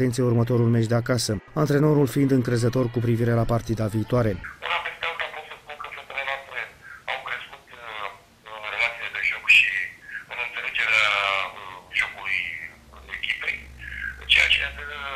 atenție următorul meci de acasă, antrenorul fiind încrezător cu privire la partida viitoare. Una peste alta pot să spun că fetele noastre au crescut uh, în relațiile de joc și în înțelegerea uh, jocului echipei, ceea ce este dă